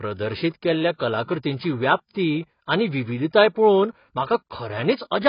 प्रदर्शीत केल्ल्या कलाकृतींची व्याप्ती आनी विविधताय पळोवन म्हाका खऱ्यांनीच अजाप